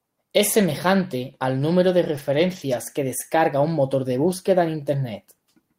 Es semejante al número de referencias que descarga un motor de búsqueda en Internet.